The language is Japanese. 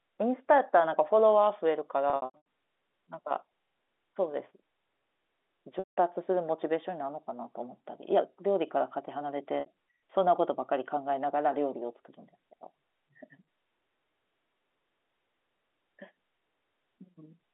え。インスタやったらなんかフォロワー増えるから、なんか、そうです。上達するモチベーションになるのかなと思ったり、いや、料理からかけ離れて、そんなことばかり考えながら料理を作るんですけど。うん